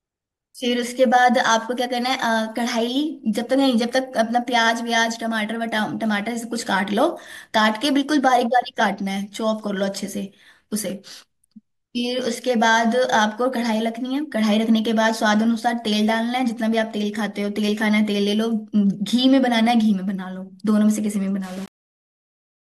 फिर उसके बाद आपको क्या करना है अ, कढ़ाई जब तक नहीं जब तक अपना प्याज व्याज टमाटर वटा टमाटर से कुछ काट लो काट के बिल्कुल बारीक बारीक काटना है चॉप कर लो अच्छे से उसे फिर उसके बाद आपको कढ़ाई रखनी है कढ़ाई रखने के बाद स्वाद अनुसार तेल डालना है जितना भी आप तेल खाते हो तेल खाना है तेल ले लो घी में बनाना है घी में बना लो दोनों में से किसी में बना लो